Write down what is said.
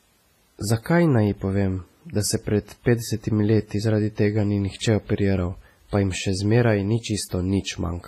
Zakaj naj ji povem, da se pred petdesetimi leti zaradi tega ni nihče operiral, pa jim še zmeraj ni čisto nič